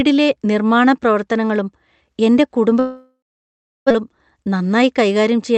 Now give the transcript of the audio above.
വീടിലെ നിർമ്മാണ പ്രവർത്തനങ്ങളും എന്‍റെ കുടുംബത്തിന്‍റെ നന്നായി കൈകാര്യം